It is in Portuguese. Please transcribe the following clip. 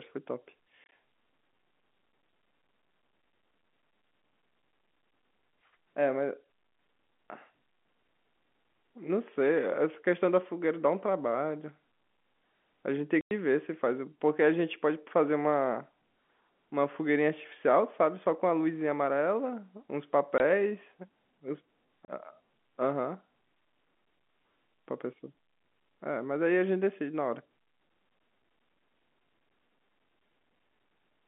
foi top. É, mas não sei, essa questão da fogueira dá um trabalho. A gente tem que ver se faz, porque a gente pode fazer uma, uma fogueirinha artificial, sabe? Só com a luzinha amarela, uns papéis. uns- ah, Aham. Pra pessoa. É, mas aí a gente decide na hora.